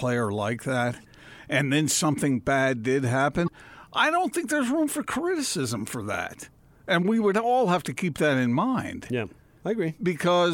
player like that, and then something bad did happen, I don't think there's room for criticism for that. And we would all have to keep that in mind. Yeah, I agree. Because